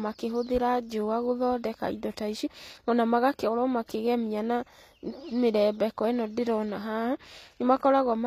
makĩhũthĩra njũa gũthondeka indo ta ici, ona magakorwo makĩgemia na mĩrembeko ĩno ndĩrona haha, nĩmakoragwo